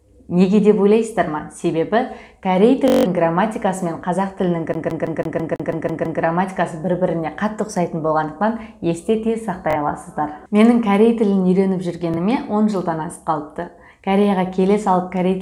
неге деп ойлайсыздар ма себебі корей тілінің грамматикасы мен қазақ тілінің грамматикасы бір біріне қатты ұқсайтын болғандықтан есте тез сақтай аласыздар менің корей тілін үйреніп жүргеніме 10 жылдан асып қалыпты кореяға келе салып корей